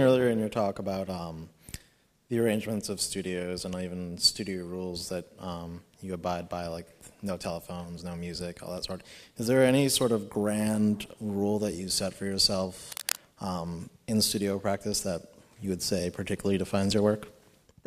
earlier in your talk about um, the arrangements of studios and even studio rules that um, you abide by, like no telephones, no music, all that sort. Is there any sort of grand rule that you set for yourself um, in studio practice that you would say particularly defines your work?